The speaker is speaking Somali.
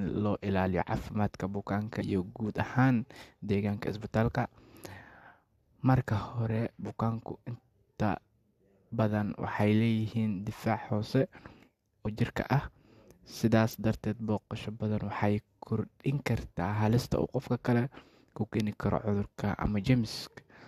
loo ilaaliyo caafimaadka bukaanada iyo guud ahaan deegaanka isbitaalka. Marka hore, bukaanadu waxay leeyihiin difaac hoose jirka ah. Sidaas darteed, booqasho badan waxay kordhin kartaa halista qof kale uu ku keeni karo cudur ama jeermis.